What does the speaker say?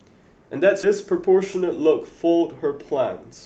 and that's disproportionate look foiled her plans